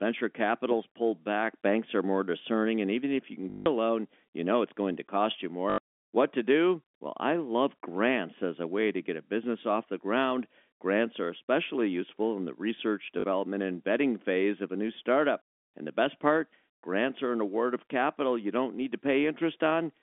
Venture capital's pulled back, banks are more discerning, and even if you can a loan, you know it's going to cost you more. What to do? Well, I love grants as a way to get a business off the ground Grants are especially useful in the research, development, and vetting phase of a new startup. And the best part grants are an award of capital you don't need to pay interest on,